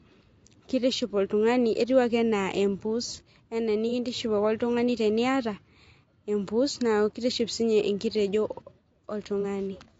kitiship oltungani etiu ake anaa empuus ana enkintiship ake oltungani teniata embus na kitiship sinye enkitejo oltungani.